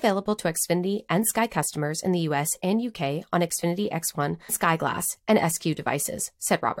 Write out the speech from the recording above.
available to Xfinity and Sky customers in the US and UK on Xfinity X1, Sky Glass and SQ devices, said